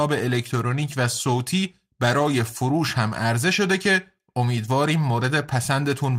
الکترونیک و صوتی برای فروش هم عرضه شده که امیدواریم مورد پسندتون